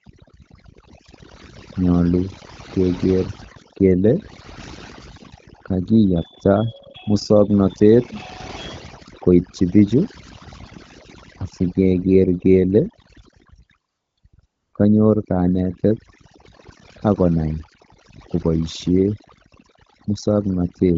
Nyolu keker kele kakiyapta muswoknotet koitchi biichu asikeker kele kanyor kanetet akonai koboisie muswoknotet